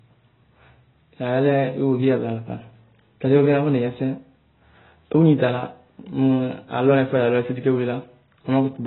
alɛ iwovi ɛlalafa. Tadʒa kekee afo neyi ɛsɛ unyi tala mu alɔyɔfo alo ɛsɛdi kewlee la, ɔmakutuba